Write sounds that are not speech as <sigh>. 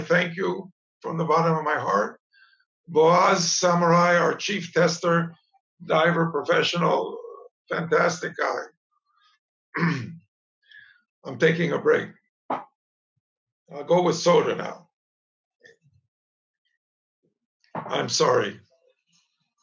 thank you from the bottom of my heart. Boaz Samurai, our chief tester, diver professional, fantastic guy. <clears throat> I'm taking a break. I'll go with soda now. I'm sorry.